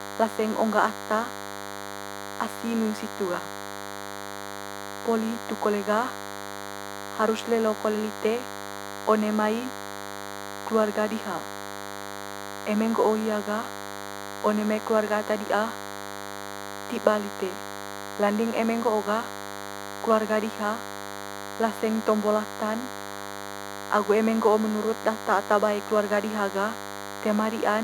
laseng ongga ata asi muing situ gah. Poli hitu kole gah harus lelo kole lite one mai keluarga diha, eme nggo'o hia gah one mai keluarga ata di'a tiba lite. Landing eme nggo'o gah keluarga diha laseng tombo lata'n agu eme nggo'o menurut data ata bae keluarga diha gah toe ma di'an